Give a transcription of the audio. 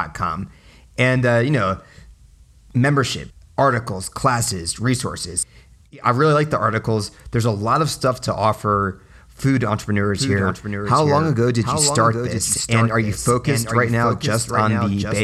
And, uh, you know, membership, articles, classes, resources. I really like the articles. There's a lot of stuff to offer food entrepreneurs here. How long ago did you start this? And are you focused right now just on the Bay